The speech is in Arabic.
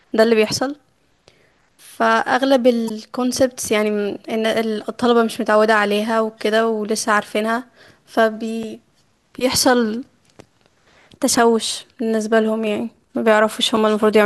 ده اللي بيحصل فأغلب الكونسبتس يعني م- إن الطلبة مش متعودة عليها وكده ولسه عارفينها فبيحصل تشوش بالنسبة لهم يعني ما بيعرفوش هما المفروض